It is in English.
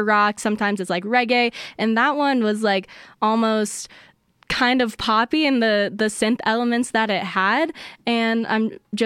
rock sometimes it's like reggae and that one was like almost kind of poppy and the the synth elements that it had. And I'm just